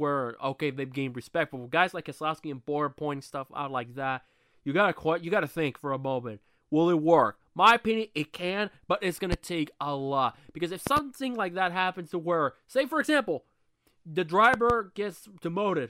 where okay they've gained respect but guys like Keselowski and Bowyer pointing stuff out like that you gotta you gotta think for a moment will it work my opinion it can but it's gonna take a lot because if something like that happens to where say for example the driver gets demoted